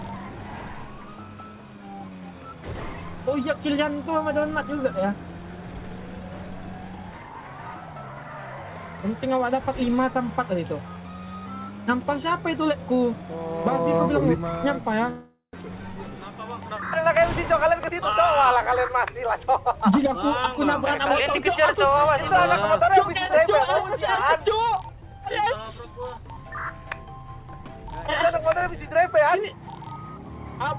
oh iya kill tuh sama donat juga ya penting awak dapat 5 tempat tadi tuh Nampak siapa itu lekku oh, babi bilang nyampah ya karena kalian sih cok kalian ke situ cok lah kalian masih lah jika aku aku nabrak kamu motor cok itu anak motor yang bisa cok cok anak motor yang bisa drive ya sini ampun